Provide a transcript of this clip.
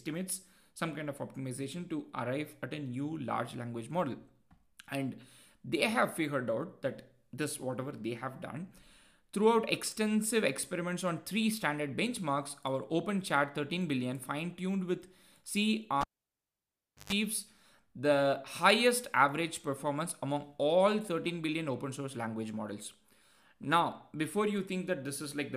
estimates, some kind of optimization to arrive at a new large language model. And they have figured out that this, whatever they have done, Throughout extensive experiments on three standard benchmarks, our OpenChat 13 billion fine-tuned with CRLFT achieves the highest average performance among all 13 billion open source language models. Now, before you think that this is like the